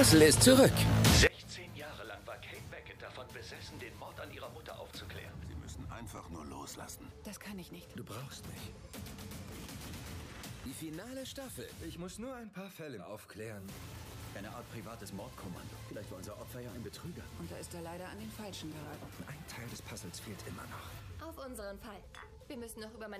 Castle ist zurück. 16 Jahre lang war Kate Beckett davon besessen, den Mord an ihrer Mutter aufzuklären. Sie müssen einfach nur loslassen. Das kann ich nicht. Du brauchst mich. Die finale Staffel. Ich muss nur ein paar Fälle aufklären. Eine Art privates Mordkommando. Vielleicht war unser Opfer ja ein Betrüger. Und da ist er leider an den Falschen geraten. Ein Teil des Puzzles fehlt immer noch. Auf unseren Fall. Wir müssen noch über meine